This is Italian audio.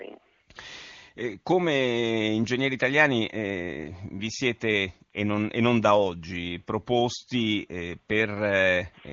Eh, come ingegneri italiani eh, vi siete, e non, e non, da oggi, proposti eh, per eh,